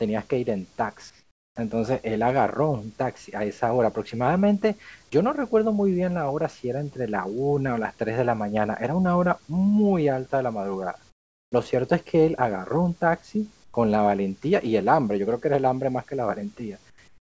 tenías que ir en taxi. Entonces él agarró un taxi a esa hora aproximadamente, yo no recuerdo muy bien la hora, si era entre la una o las tres de la mañana, era una hora muy alta de la madrugada. Lo cierto es que él agarró un taxi con la valentía y el hambre, yo creo que era el hambre más que la valentía